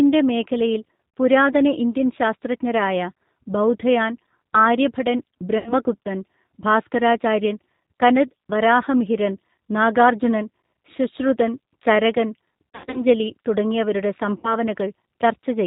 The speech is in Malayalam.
മേഖലയിൽ പുരാതന ഇന്ത്യൻ ശാസ്ത്രജ്ഞരായ ബൗധയാൻ ആര്യഭടൻ ബ്രഹ്മഗുപ്തൻ ഭാസ്കരാചാര്യൻ കനദ് വരാഹമിഹിരൻ നാഗാർജ്ജുനൻ ശുശ്രുതൻ ചരകൻ പതഞ്ജലി തുടങ്ങിയവരുടെ സംഭാവനകൾ ചർച്ചചെയ്യാം.